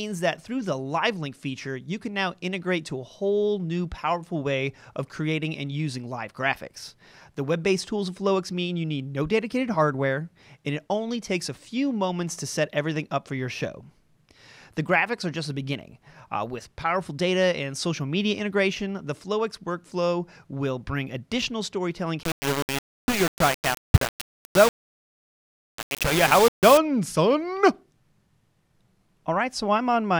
means that through the Live Link feature, you can now integrate to a whole new powerful way of creating and using live graphics. The web based tools of Flowics mean you need no dedicated hardware, and it only takes a few moments to set everything up for your show. The graphics are just the beginning. Uh, with powerful data and social media integration, the Flowics workflow will bring additional storytelling capabilities to your TriCaster productions. So, let me show you how it's done, son! All right, so I'm on my